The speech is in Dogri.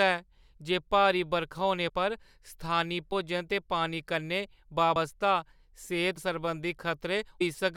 ऐ जे भारी बरखा होने पर स्थानी भोजन ते पानी कन्नै बाबस्ता सेह्‌त सरबंधी खतरे होई